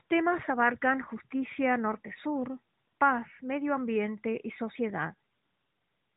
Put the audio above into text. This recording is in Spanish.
temas abarcan justicia norte-sur, paz, medioambiente y sociedad.